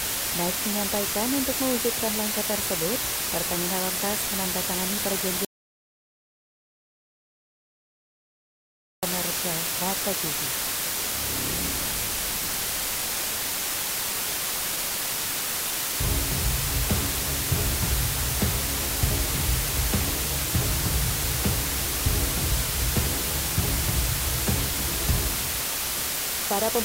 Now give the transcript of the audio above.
Naik menyampaikan untuk mewujudkan langkah tersebut, Pertamina lantas menandatangani perjanjian komersial MotoGP. para